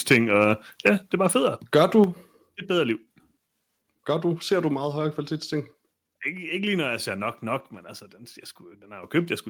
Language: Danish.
og ja, det er bare federe. Gør du? Et bedre liv. Gør du? Ser du meget højere kvalitetsting? Ikke, ikke lige når jeg ser nok nok, men altså, den, jeg skulle, den har jo købt, jeg skulle